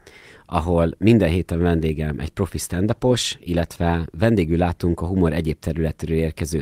ahol minden héten vendégem egy profi stand illetve vendégül látunk a humor egyéb területről érkező